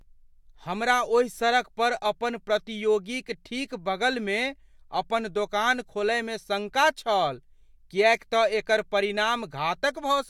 हमरा ओही सड़कपर अपन प्रतियोगीक ठीक बगलमे अपन दोकान खोलयमे शंका छल किएक तँ एकर परिणाम घातक भऽ